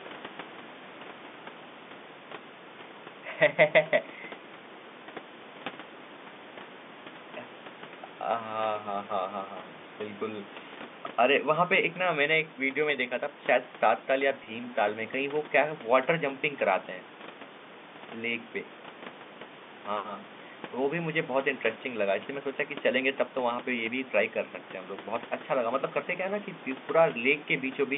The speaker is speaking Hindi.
हाँ हाँ हाँ हाँ हाँ हाँ, बिल्कुल अरे वहां पे एक ना मैंने एक वीडियो में देखा था शायद सात ताल या भीम ताल में कहीं वो क्या है वाटर जंपिंग कराते हैं लेक पे हाँ वो भी मुझे बहुत इंटरेस्टिंग लगा इसलिए मैं सोचा कि चलेंगे सब तो वहां पे ये भी ट्राई कर सकते हैं हम लोग बहुत अच्छा लगा मतलब करते क्या है ना कि पी- पूरा लेक के बीचों बीच